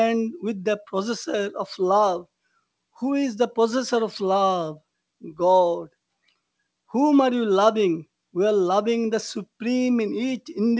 and with the possessor of love. Who is the possessor of love? God. Whom are you loving? We are loving the supreme in each